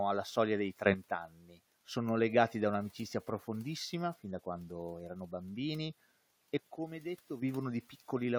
alla soglia dei 30 anni. Sono legati da un'amicizia profondissima fin da quando erano bambini e come detto vivono di piccoli